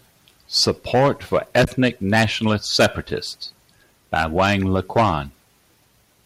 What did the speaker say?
"support for ethnic nationalist separatists" by Wang Lequan.